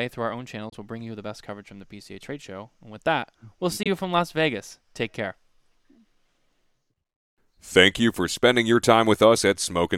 through our own channels. We'll bring you the best coverage from the PCA Trade Show, and with that, we'll see you from Las Vegas. Take care. Thank you for spending your time with us at Smokin